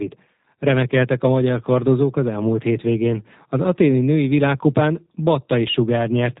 Remekeltek a magyar kardozók az elmúlt hétvégén. Az aténi női világkupán Battai Sugár nyert,